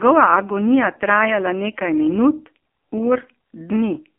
njegova agonija trajala nekaj minut, ur, dni?